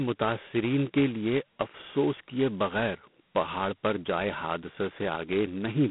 متاثرین کے لیے افسوس کیے بغیر پہاڑ پر جائے حادثہ سے آگے نہیں